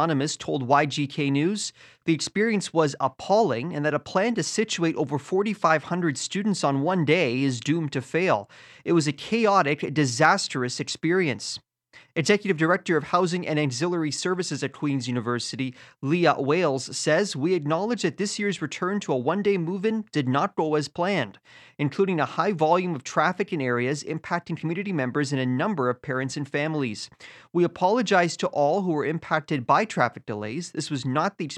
anonymous told YGK News the experience was appalling and that a plan to situate over 4,500 students on one day is doomed to fail. It was a chaotic, disastrous experience. Executive Director of Housing and Auxiliary Services at Queen's University, Leah Wales, says we acknowledge that this year's return to a one day move in did not go as planned, including a high volume of traffic in areas impacting community members and a number of parents and families. We apologize to all who were impacted by traffic delays. This was not the